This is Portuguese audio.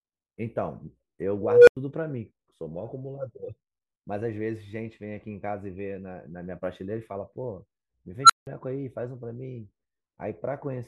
então, eu tudo para mim, sou mó acumulador. Mas às vezes gente vem aqui em casa e vê na, na minha prateleira e fala, pô, me vende boneco aí, faz um para mim. Aí para